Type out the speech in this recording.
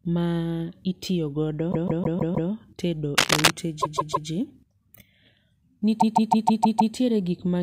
ma itiyo godo tedo e ute ji. Nitiere gik